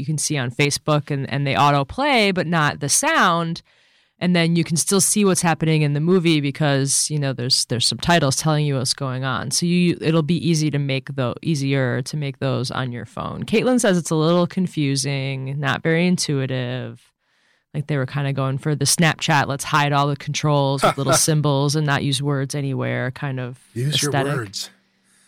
you can see on Facebook, and and they auto play, but not the sound and then you can still see what's happening in the movie because you know there's there's subtitles telling you what's going on. So you it'll be easy to make the easier to make those on your phone. Caitlin says it's a little confusing, not very intuitive. Like they were kind of going for the Snapchat, let's hide all the controls with little symbols and not use words anywhere kind of use aesthetic. your words.